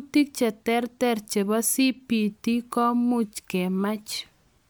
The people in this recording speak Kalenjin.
cheterter chebo CBT komuch kemach.